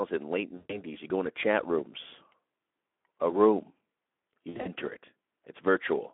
late 90s. You go into chat rooms, a room, you'd enter it. It's virtual.